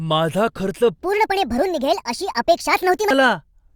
माझा खर्च पूर्णपणे भरून निघेल अशी अपेक्षाच नव्हती मला!